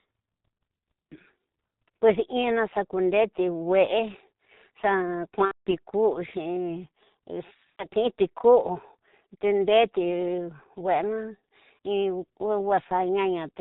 pues ina xa xudet weñe, xa kusati kusu kisi ti kusu te ndete weña in wuxa ñzana te